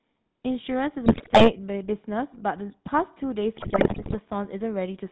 insurance is a staid business but the past two days suggest Mister Son isn't ready to